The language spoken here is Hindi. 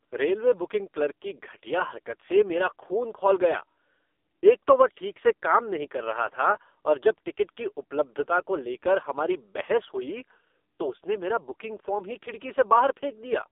रेलवे बुकिंग क्लर्क की घटिया हरकत से मेरा खून खौल गया, एक तो वह ठीक से काम नहीं कर रहा था और जब टिकट की उपलब्धता को लेकर हमारी बहस हुई, तो उसने मेरा बुकिंग फ़ॉर्म ही खिड़की से बाहर फेंक दिया।